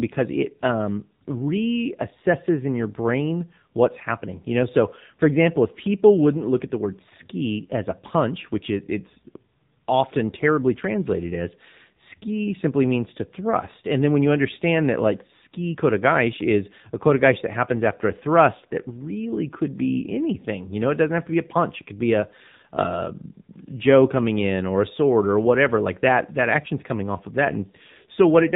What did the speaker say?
because it um, reassesses in your brain what's happening. You know, so for example, if people wouldn't look at the word ski as a punch, which it, it's often terribly translated as ski simply means to thrust. And then when you understand that like ski kotegaish is a kotegaish that happens after a thrust that really could be anything. You know, it doesn't have to be a punch. It could be a uh, Joe coming in or a sword or whatever like that that action's coming off of that and so what it